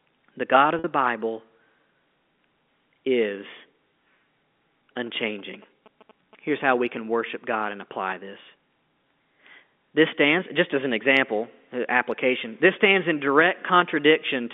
The God of the Bible is unchanging. Here's how we can worship God and apply this. This stands, just as an example, uh, application, this stands in direct contradiction